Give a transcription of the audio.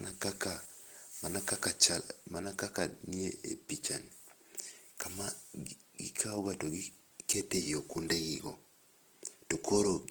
kaka nie pichani, kama gikawoga to gikete ei ogundegigo, to koro